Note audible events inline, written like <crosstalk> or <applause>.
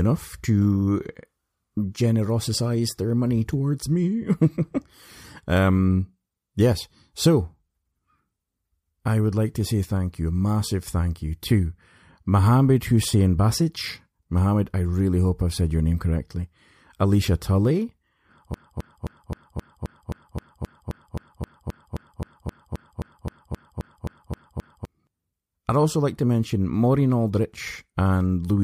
enough to generositize their money towards me. <laughs> um, yes, so I would like to say thank you, a massive thank you to Mohammed Hussein Basic. Mohammed, I really hope I've said your name correctly. Alicia Tully, I'd also like to mention Maureen Aldrich and Louisa